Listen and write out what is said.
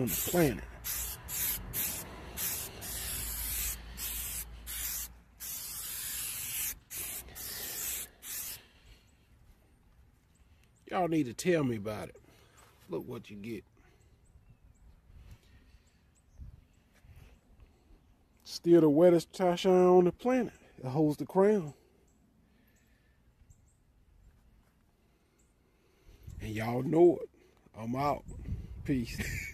the planet. Y'all need to tell me about it. Look what you get. Still the wettest Tasha on the planet. It holds the crown. And y'all know it. I'm out. Peace.